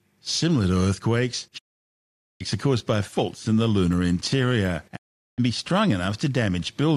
Similar to earthquakes, are caused by faults in the lunar interior, be strong enough to damage